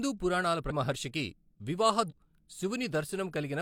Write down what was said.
పురాణాల మహర్షికి వివాహ శివుని దర్శనం కలిగిన